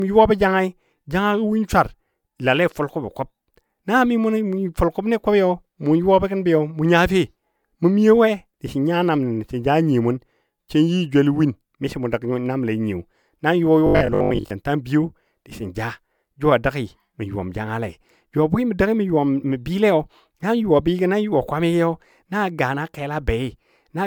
yuwa jangai janga gɔ win swar lale fʊlkʊbo kʊb fʊlkʊbni kʊbbi mʊ yʊwa gən biyo mʊ nya fe miyo we sən nya nam sən ja nyiyo mun, sai yi joullo win miso mu dəg namle a nyiyo nan yuwa yuwai a lɔmui sən tan biyo disən ja jʊ a dəgi mə yuwam janga lei jʊ bwɨ dəgi mə yuwa bi lei nan yuwa bɨ yuwa kwamigi na gana kela bei na